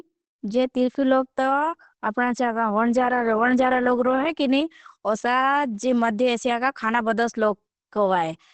जे तिर्फी लोग तो अपना चागा वन जारा। लोग रो है की नी उससाद जी मद्धी एसियागा खाना बदश लोग करवा। है